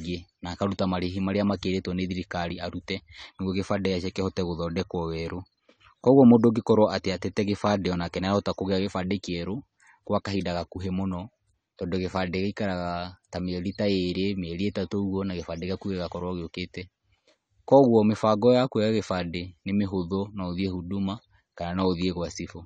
na akarũta marĩhĩ marĩa makĩrĩtwo nĩ thirikari arũte nĩgũo gĩbandĩ gĩake kĩhote gũthondekwo werũ. Kogwo mũndũ ũngĩkorwo atete gĩbandĩ, onake nĩarahota kũgĩa gĩbandĩ kĩerũ kwa kahinda gakũhĩ mũno, tondũ gĩbandĩ gĩikaraga ta mĩeri ta ĩrĩ, mĩeri itatu ũgũo na gĩbandĩ gĩakũ gĩgakorwo gĩũkĩte. Kogwo mĩbango ya kũoya gĩbandĩ nĩ mĩhũthũ no ũthiĩ huduma kana no ũthiĩ gwa cibũ.